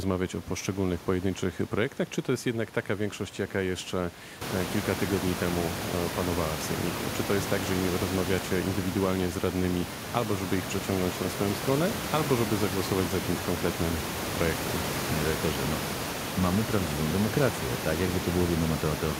rozmawiać o poszczególnych pojedynczych projektach, czy to jest jednak taka większość, jaka jeszcze e, kilka tygodni temu e, panowała w Sejmiku? Czy to jest tak, że rozmawiacie indywidualnie z radnymi, albo żeby ich przeciągnąć na swoją stronę, albo żeby zagłosować za jakimś konkretnym projektem? Panie redaktorze, no mamy prawdziwą demokrację, tak jakby to było w jednomandatowych